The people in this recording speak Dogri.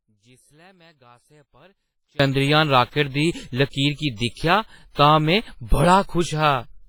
चंद्रयान रॉकेट दी लकीर गी दिक्खेआ तां में बड़ा खुश हा।